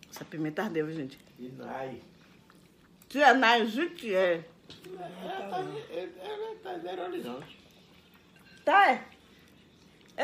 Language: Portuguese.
Essa pimenta ardeu, gente. E Nai. Tia Nai, gente, é. Ela tá zero ali, não. Tá, é?